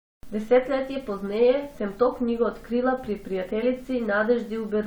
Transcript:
Desetletje pozneje sem to knjigo odkrila pri prijateljici Nadeždi v